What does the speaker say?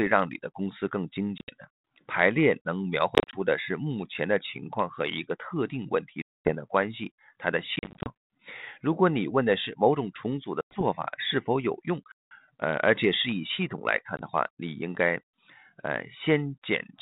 让你的公司更精简的。排列能描绘出的是目前的情况和一个特定问题的关系，它的现状。如果你问的是某种重组的做法是否有用，呃，而且是以系统来看的话，你应该，呃，先检